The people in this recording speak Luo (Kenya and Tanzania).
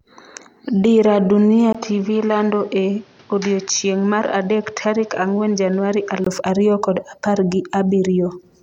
Dira Dunia TV lando e odiechieng' mar adek tarik ang'wen januari aluf ariyo kod apar gi abirio